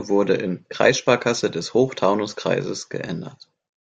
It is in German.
wurde in „Kreissparkasse des Hochtaunuskreises“ geändert.